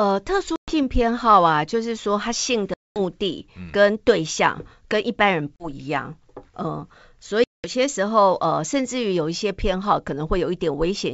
呃，特殊性偏好啊，就是说他性的目的跟对象跟一般人不一样，嗯。所些时候，呃，甚至于有一些偏好可能会有一点危险